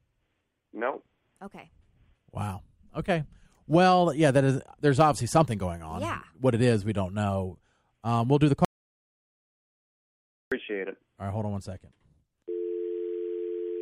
No. Nope. Okay. Wow. Okay. Well, yeah, that is. There's obviously something going on. Yeah. What it is, we don't know. Um, we'll do the call. appreciate it. All right. Hold on one second.